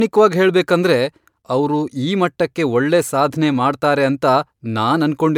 ಹೇಳ್ಬೇಕಂದ್ರೆ, ಅವ್ರು ಈ ಮಟ್ಟಕ್ಕೆ ಒಳ್ಳೆ ಸಾಧ್ನೆ ಮಾಡ್ತಾರೆ ಅಂತ ನಾನ್